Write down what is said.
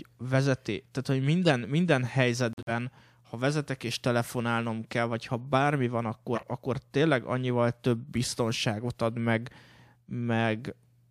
vezeté, tehát hogy minden, minden helyzetben, ha vezetek és telefonálnom kell, vagy ha bármi van, akkor, akkor tényleg annyival több biztonságot ad meg, meg